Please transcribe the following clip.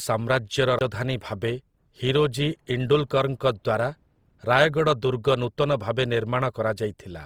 ସାମ୍ରାଜ୍ୟର ରାଜଧାନୀ ଭାବେ ହିରୋଜି ଇଣ୍ଡୁଲକରଙ୍କ ଦ୍ୱାରା ରାୟଗଡ଼ ଦୁର୍ଗ ନୂତନ ଭାବେ ନିର୍ମାଣ କରାଯାଇଥିଲା ।